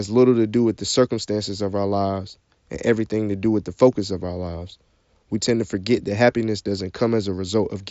little to do with the circumstances of our lives and everything to do with the focus of our lives. We tend to forget that happiness doesn't come as a result of